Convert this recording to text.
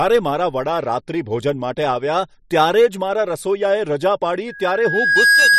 જ્યારે મારા વડા રાત્રિભોજન માટે આવ્યા ત્યારે જ મારા રસોઈયાએ રજા પાડી ત્યારે હું ગુસ્સે